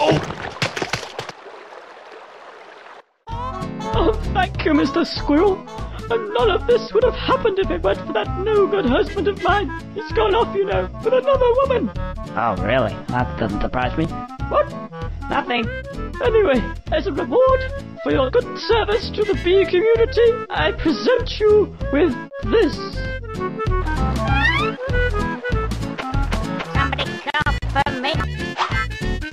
Oh, thank you, Mr. Squirrel. And none of this would have happened if it weren't for that no good husband of mine. He's gone off, you know, with another woman. Oh, really? That doesn't surprise me. What? Nothing. Anyway, as a reward for your good service to the bee community, I present you with this. Somebody come for me.